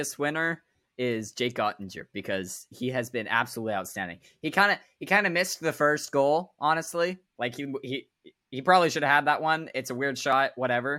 winner is Jake Oettinger because he has been absolutely outstanding. He kind of he kind of missed the first goal, honestly. Like he he he probably should have had that one. It's a weird shot, whatever.